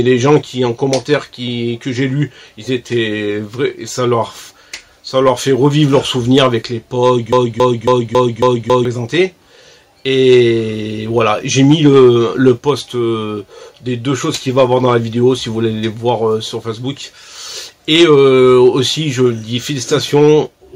les gens qui en commentaire que j'ai lu, ils étaient vrais, ça leur, ça leur fait revivre leurs souvenirs avec les POG présenté. Et voilà, j'ai mis le, le post euh, des deux choses qu'il va avoir dans la vidéo si vous voulez les voir euh, sur Facebook. Et euh, aussi, je dis félicitations